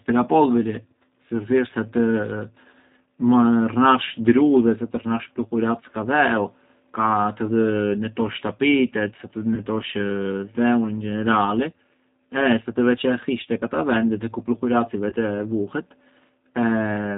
L’aspirapolviri servir sa të rnarsh drudhe, sa të rnarsh pluhurac ka dheu, ka- sa të netosh tapitet, sa të netosh dheun in generali e sa të veç e hish tek ata vende te ku pluhuraci vete vuhet